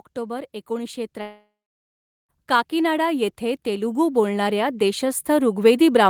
October एकोणीसशे काकीनाडा येथे तेलुगू बोलणाऱ्या देशस्थ ऋवेदी ब्राह्मण